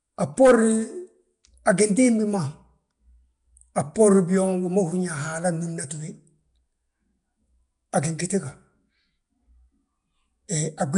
A bboorni a gintimbi ma, a bboorni gyooŋ wi ma húrin yaa, Haala nnúmnatiwi, a gingiti ga,. he a